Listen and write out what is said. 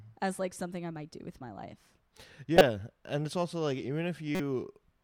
As like something I might do with my life. Yeah, and it's also like even if you